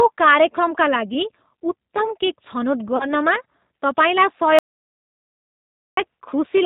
कार्यक्रमका लागि उत्तम केक छनोट गर्नमा तपाईँलाई सहयोग मलाई खुसी